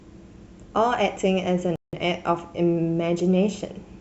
all acting is an act of imagination